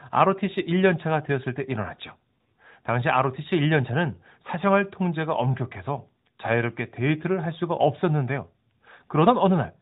ROTC 1년차가 되었을 때 일어났죠. 당시 ROTC 1년차는 사생활 통제가 엄격해서 자유롭게 데이트를 할 수가 없었는데요. 그러던 어느 날